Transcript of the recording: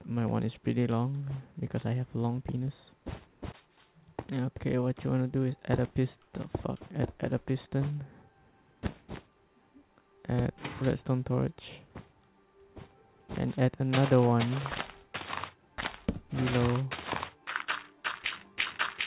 my one is pretty long because I have a long penis. Okay, what you wanna do is add a piston. Fuck, add add a piston. Add redstone torch. And add another one below.